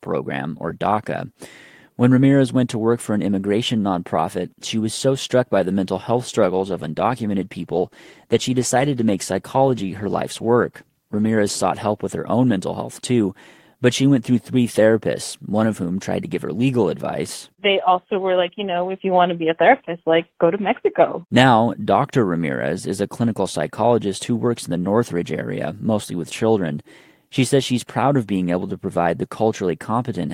program, or DACA. When Ramirez went to work for an immigration nonprofit, she was so struck by the mental health struggles of undocumented people that she decided to make psychology her life's work. Ramirez sought help with her own mental health too, but she went through three therapists, one of whom tried to give her legal advice. They also were like, you know, if you want to be a therapist, like go to Mexico. Now, Dr. Ramirez is a clinical psychologist who works in the Northridge area, mostly with children. She says she's proud of being able to provide the culturally competent